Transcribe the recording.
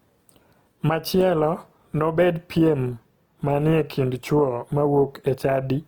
Machielo nobed piem mani e kind chuo mawuok e chadi